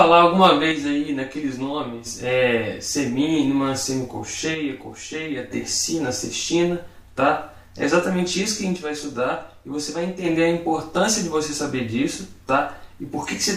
falar alguma vez aí naqueles nomes, é semínima, semicolcheia, colcheia, tercina, sextina, tá? É exatamente isso que a gente vai estudar e você vai entender a importância de você saber disso, tá? E por que, que você